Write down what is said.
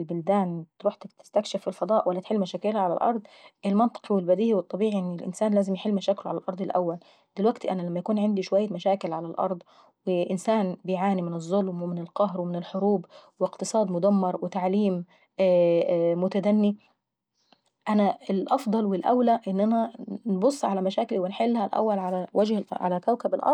البلدان تروح تتستكشف الفضاء ولا تحل مشاكلها على الأرض؟ المنطقي والطبيعي والبديهي ان الانسان يحل مشاكله على الأرض الأول. دلوكتي انا لما يكون عندي اشوية مشاكل على الأرض وانسان بيعاني من الظلم والقهر والحروب واقتصاد مدمر والتعليم متدني انا الافضل والاولى انبص على مشاكلي ونحلها الاول على كوكب الارض